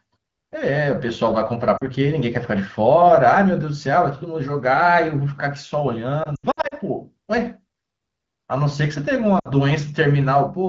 é, o pessoal vai comprar porque ninguém quer ficar de fora. Ai, meu Deus do céu, vai todo mundo jogar e eu vou ficar aqui só olhando. Vai, pô! Ué, A não ser que você tenha uma doença terminal, pô,